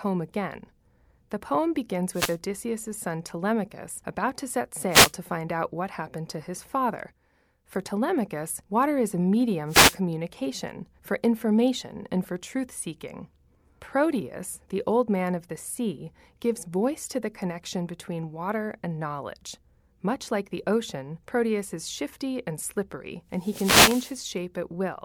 home again. The poem begins with Odysseus' son Telemachus about to set sail to find out what happened to his father. For Telemachus, water is a medium for communication, for information, and for truth seeking. Proteus, the old man of the sea, gives voice to the connection between water and knowledge. Much like the ocean, Proteus is shifty and slippery, and he can change his shape at will,